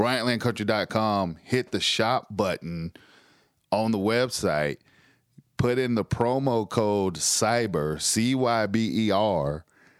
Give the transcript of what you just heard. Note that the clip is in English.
BryantlandCountry.com. Hit the shop button on the website put in the promo code cyber c y b e r